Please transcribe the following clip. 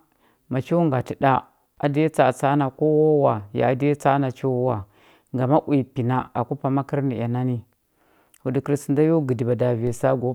macho ngatə ɗa a da ya tsa atsa a na kowa wa ya a da ya tsa a na cha wa ngama uya pi na aku pama kərnəea ngani huɗəkər sə nda yo gədi bada vanya səa gu